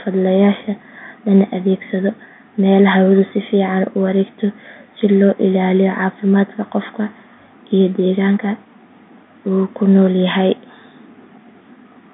xirfadlayaasha lana adeegsado meelo hawadu si fiican u wareegto si loo ilaaliyo caafimaadka qofka iyo deegaanka uu ku nool yahay.